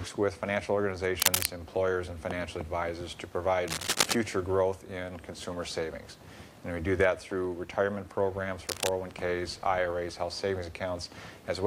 works with financial organizations, employers, and financial advisors to provide future growth in consumer savings. And we do that through retirement programs for 401ks, IRAs, health savings accounts, as